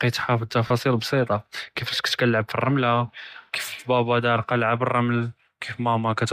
בְּקִית חַאפֶז תָפָאִיל בסיטה, כיפאש מַאמא